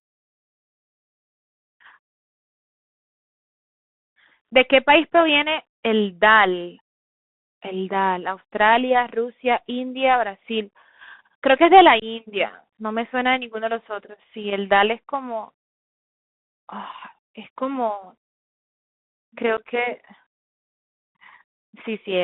¿De qué país proviene el dal? El dal, Australia, Rusia, India, Brasil. Creo que es de la India, no me suena de ninguno de los otros. Sí, el dal es como, ah, es como... Creo que Sí, sí